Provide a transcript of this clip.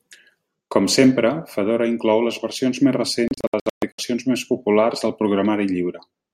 Com sempre, Fedora inclou les versions més recents de les aplicacions més populars del programari lliure.